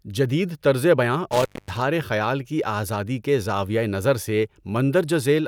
جدید طرزِ بیاں اظہارِ خیال کی آزادی کے زاویہ نظر سے مندرجہ ذیل